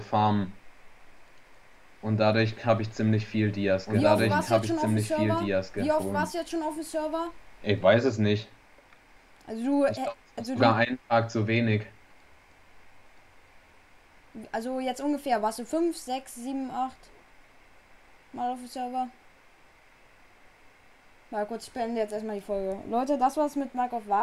farmen. Und dadurch habe ich ziemlich viel Dias gefunden. Wie oft warst du jetzt schon auf dem Server? Ich weiß es nicht. Also du... Ich äh, also sogar du... einen Tag zu wenig. Also jetzt ungefähr, warst du 5, 6, 7, 8 Mal auf dem Server? Mal kurz, ich beende jetzt erstmal die Folge. Leute, das war's mit Mark of